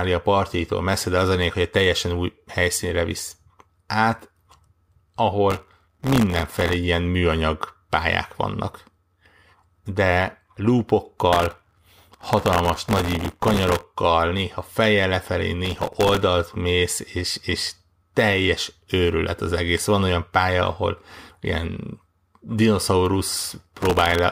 partjaitól messze, de az a hogy egy teljesen új helyszínre visz át, ahol mindenfelé ilyen műanyag pályák vannak. De lúpokkal, hatalmas nagyívű kanyarokkal, néha feje lefelé, néha oldalt mész, és, és teljes őrület az egész. Van olyan pálya, ahol ilyen dinoszaurusz próbálja